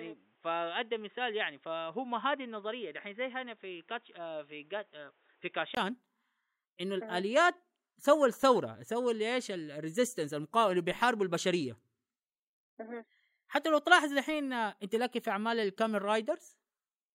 يعني فادى مثال يعني فهم هذه النظريه دحين زي هنا في كاتش آه، في آه، في كاشان انه الاليات سووا الثوره سووا ايش الريزيستنس المقاومه اللي بيحاربوا البشريه حتى لو تلاحظ الحين انت لك في اعمال الكامل رايدرز